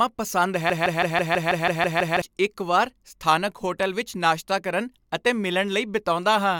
ਪਸੰਦ ਹੈ ਵਿੱਚ ਇੱਕ ਵਾਰ ਸਥਾਨਕ ਹੋਟਲ ਵਿੱਚ ਨਾਸ਼ਤਾ ਕਰਨ ਅਤੇ ਮਿਲਣ ਲਈ ਬਿਤਾਉਂਦਾ ਹਾਂ।